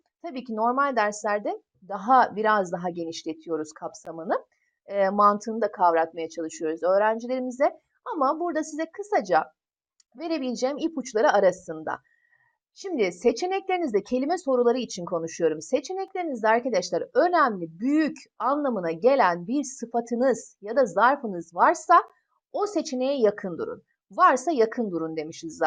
Tabii ki normal derslerde daha biraz daha genişletiyoruz kapsamını. E, mantığını da kavratmaya çalışıyoruz öğrencilerimize. Ama burada size kısaca verebileceğim ipuçları arasında. Şimdi seçeneklerinizde kelime soruları için konuşuyorum. Seçeneklerinizde arkadaşlar önemli, büyük anlamına gelen bir sıfatınız ya da zarfınız varsa o seçeneğe yakın durun. Varsa yakın durun demişiz